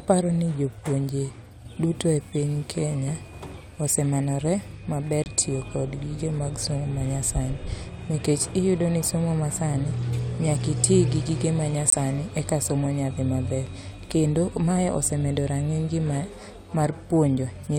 aparoni ni jopuonje duto e piny Kenya osemanore maber tiyo kod gige somo manyasani nikech iyudo ni gige somo masani nyaka itii gi gige masani eka somo nya dhi maber ,Kendo mae osemedo ranginy gi mar puonjo